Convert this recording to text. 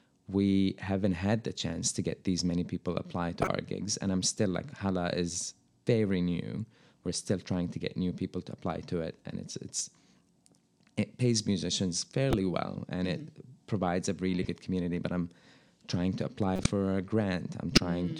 we haven't had the chance to get these many people apply to our gigs. And I'm still like, Hala is very new. We're still trying to get new people to apply to it. And it's, it's, it pays musicians fairly well and mm-hmm. it provides a really good community. But I'm trying to apply for a grant. I'm trying mm-hmm.